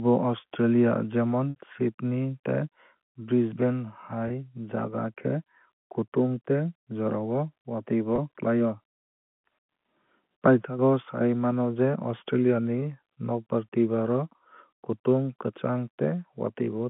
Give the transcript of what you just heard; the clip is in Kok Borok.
australia jemon sydney tei brisbane hai jaga khe kutung tei jorao watwui bo klai o. Paithago sai mano je australia ni nokbar twuibar o kutung kwchang tei watwui bo